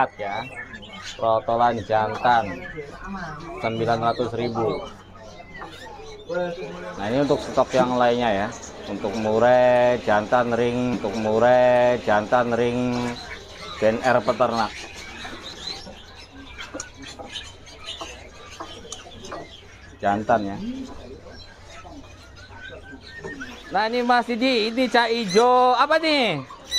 ya trotolan jantan 900 ribu nah ini untuk stok yang lainnya ya untuk murai jantan ring dan air peternak jantan ya nah ini Mas Didi ini cak hijau apa nih